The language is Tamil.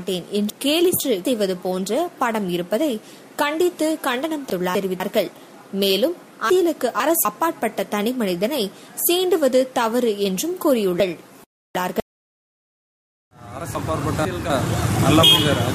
என்று கேலி செய்வது போன்ற படம் இருப்பதை கண்டித்து கண்டனம் தெரிவித்துள்ளார்கள் மேலும் அரசியலுக்கு அப்பாற்பட்ட தனி மனிதனை சீண்டுவது தவறு என்றும் கூறியுள்ளார்கள் அரசியலுக்கு அப்பாற்பட்ட நல்ல மனிதர்